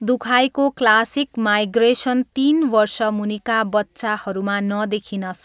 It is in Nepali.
दुखाइको क्लासिक माइग्रेसन तिन वर्षमुनिका बच्चाहरूमा नदेखिन